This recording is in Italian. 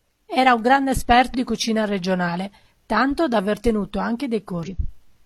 Era un grande esperto di cucina regionale, tanto da aver tenuto anche dei corsi.